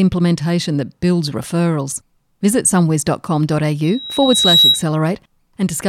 implementation that builds referrals. Visit sunwiz.com.au forward slash accelerate and discover